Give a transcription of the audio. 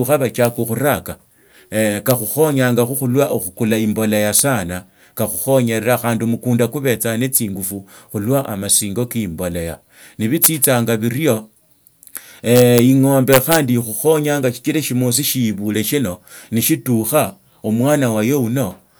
batsia okhuruka kakhukhonyanga khulwa okhukula imbolea sana kakhukhonyeranga khandi omukunda kubatsia ne tsingufu khulwa amasingo ke imbolea nebitsitsanga birio ing’ombe khandi khukhonyanga shikila shimosi shiibule shino nishitukhe omwana wayo uno